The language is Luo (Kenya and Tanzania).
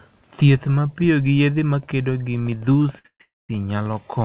Thieth mapiyo gi yedhe ma kedo gi midhusi nyalo konyo.